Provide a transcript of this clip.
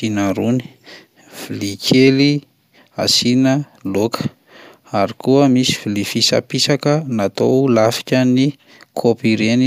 fasiana rony, vilia kely asiana laoka, ary koa misy vilia fisapisaka natao lafikan'ny kaopy ireny